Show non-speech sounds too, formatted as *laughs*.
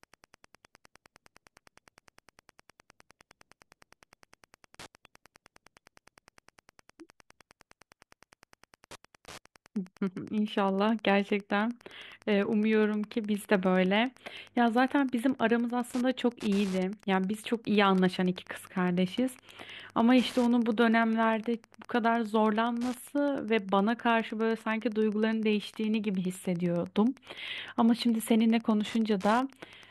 *laughs* İnşallah gerçekten Ee, umuyorum ki biz de böyle. Ya zaten bizim aramız aslında çok iyiydi. Yani biz çok iyi anlaşan iki kız kardeşiz. Ama işte onun bu dönemlerde bu kadar zorlanması ve bana karşı böyle sanki duyguların değiştiğini gibi hissediyordum. Ama şimdi seninle konuşunca da